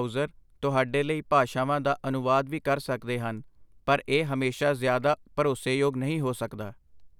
Browser ਤੁਹਾਡੇ ਲਈ ਭਾਸ਼ਾਵਾਂ ਦਾ ਅਨੁਵਾਦ ਵੀ ਕਰ ਸਕਦੇ ਹਨ, ਪਰ ਇਹ ਹਮੇਸ਼ਾ ਜ਼ਿਆਦਾ ਭਰੋਸੇਯੋਗ ਨਹੀਂ ਹੋ ਸਕਦਾ।